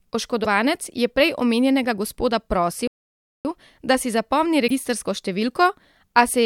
Oškodovanec je prej omenjenega gospoda prosil, da si zapomni registrsko številko, a se